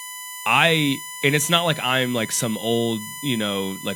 I and it's not like I'm like some old, you know, like